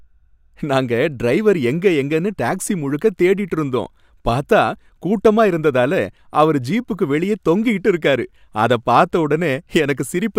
நாங்க டிரைவர் எங்க எங்கன்னு டாக்சி முழுக்க தேடிட்டு இருந்தோம், பார்த்தா கூட்டமா இருந்ததால அவரு ஜீப்புக்கு வெளியே தொங்கிகிட்டு இருக்காரு. அத பார்த்தவுடனே எனக்கு சிரிப்பு